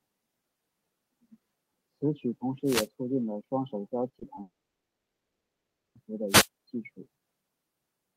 此曲同时也促进了双手交替弹符的技术。